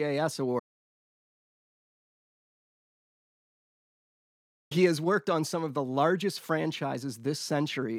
CAS Award He has worked on some of the largest franchises this century,